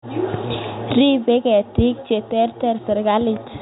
Ripei ketik che terter sirikalit